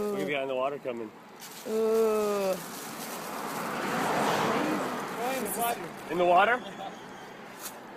the guy in the water coming. Ooh. In the water. In the water?